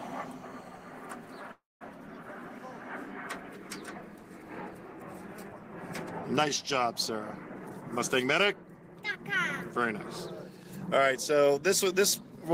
Nice job, Sarah. Mustang Medic. Very nice. All right, so this this